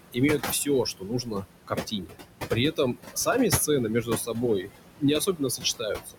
имеют все, что нужно в картине. При этом сами сцены между собой не особенно сочетаются.